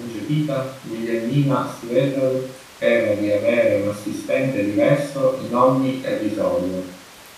concepita, Wilhelmina Slater era di avere un assistente diverso in ogni episodio.